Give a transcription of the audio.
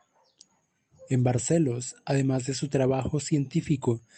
En Barcelos, además de su trabajo científico,